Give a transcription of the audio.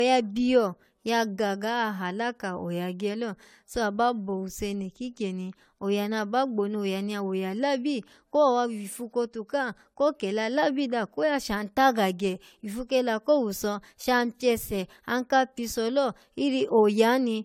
ya byiyo yagaga halaka, oya gye lo so aba bo owuso eno kikyeni, oya ni aba gboni, oya ni ya woya labi ko wawa wifu kotu ka, ko kela labi daha, ko ya shan ta gagye ifu kela ko owuso shan pyese an ka pyiso lo, oya ni